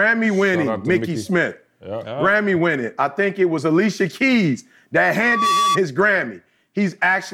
Grammy winning Mickey, Mickey, Smith, yep. Grammy winning. I think it was Alicia Keys that handed him his Grammy. He's actually